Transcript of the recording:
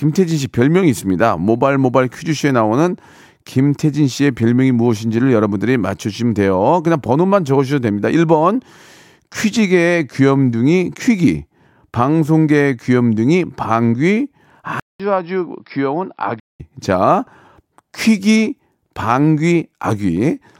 김태진 씨 별명이 있습니다. 모발 모발 퀴즈쇼에 나오는 김태진 씨의 별명이 무엇인지를 여러분들이 맞춰주시면 돼요. 그냥 번호만 적어주셔도 됩니다. 1번 퀴즈계의 귀염둥이 퀴기 방송계의 귀염둥이 방귀 아주 아주 귀여운 아귀 자 퀴기 방귀 아귀